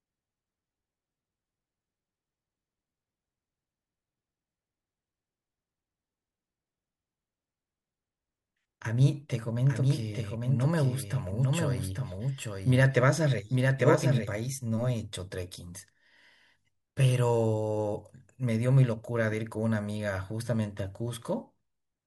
A mí te comento que no me gusta mucho y Mira, te vas a reír. Yo en mi país no he hecho trekkings, pero me dio mi locura de ir con una amiga justamente a Cusco